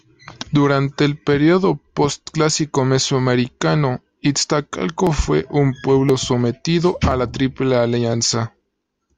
Durante el período posclásico mesoamericano, Iztacalco fue un pueblo sometido a la Triple alianza.